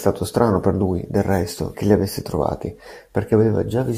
stato strano per lui, del resto, che li avesse trovati, perché aveva già